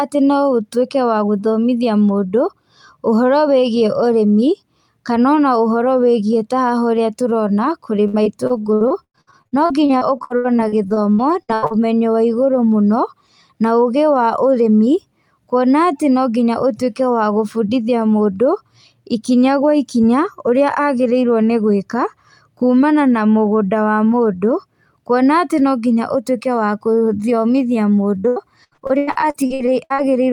tĩ no ũtuĩke wa gũthomithia mũndũ, ũhoro wĩgiĩ ũrĩmi, kana ũhoro wĩgiĩ ta haha ũrĩa tũrona kũrĩma itũngũrũ, no nginya ũkorwo na gĩthomo na ũmenyo wa igũrũ mũno, na ũgĩ wa ũrĩmi, kwona atĩ no nginya ũtuĩke wa gũbundithia mũndũ ikinya gwa ikinya, ũrĩa agĩrĩirwo nĩ gwĩka, kumana na mũgũnda wa mũndũ, kwona atĩ no nginya ũtuĩke wa gũthomithia mũndũ, ũrĩa agĩrĩirwo